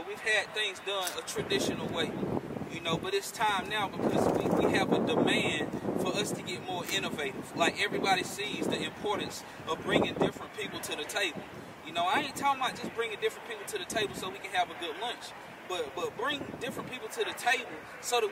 we've had things done a traditional way. You know, but it's time now because we, we have a demand for us to get more innovative. Like everybody sees the importance of bringing different people to the table. You know, I ain't talking about just bringing different people to the table so we can have a good lunch but but bring different people to the table so that